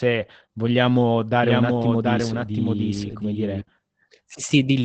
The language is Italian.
se vogliamo dare un attimo di, di come dire, sì, sì, dilli,